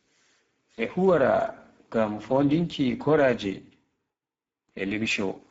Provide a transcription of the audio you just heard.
e huwuura ngam fhonduuki koraaje ko limsho.